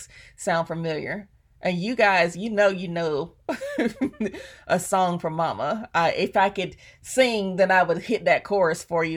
sound familiar. And you guys, you know, you know, a song for Mama. if I could sing, then I would hit that chorus for you.